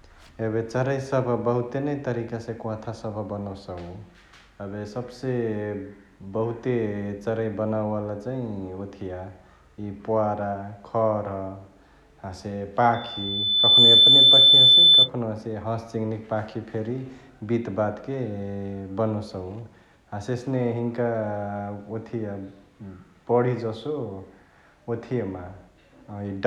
एबे चराइ सभ बहुते नै तरिका से कोंवाथा सभ बनोसौ । एबे सबसे बहुते चराइ बनावेवाला चै ओथिया इ पोवारा, खह्र हसे पांखी कखोनो एपने पखियासे कखोनो हसे हंस, चिंङनी क पांखी फेरी बितबात के बनोसउ । हसे एसने हिन्का ओथिया बढी जसो ओथियामा इ